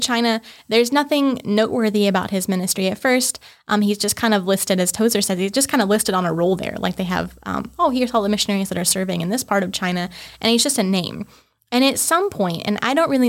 China, there's nothing noteworthy about his ministry at first. Um, he's just kind of listed, as Tozer says, he's just kind of listed on a roll there. Like they have, um, oh, here's all the missionaries that are serving in this part of China, and he's just a name. And at some point, and I don't really